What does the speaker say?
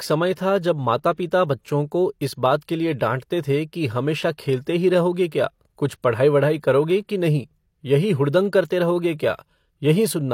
समय था जब माता पिता बच्चों को इस बात के लिए डांटते थे कि हमेशा खेलते ही रहोगे क्या, कुछ पढ़ाई वढ़ाई करोगे की नहीं, यहीं हुडदंग करते रहोगे क्या, यहीं सुनना